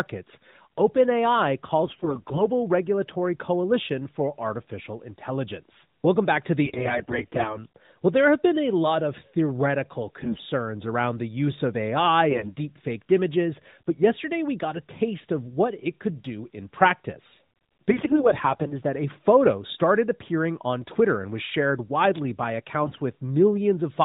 markets, OpenAI calls for a global regulatory coalition for artificial intelligence. Welcome back to the AI breakdown. Well, there have been a lot of theoretical concerns around the use of AI and deepfaked images, but yesterday we got a taste of what it could do in practice. Basically, what happened is that a photo started appearing on Twitter and was shared widely by accounts with millions of